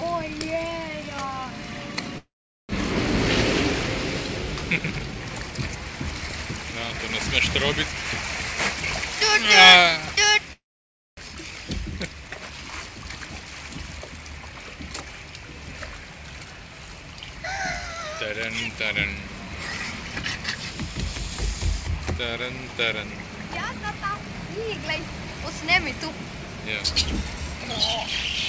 значить робить. А. Таран, таран. Таран, таран. Я тата. Іглей. Ось неми тут. Ja. Yeah.